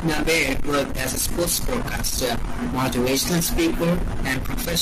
Naber worked as a sports broadcaster, motivational speaker, and professional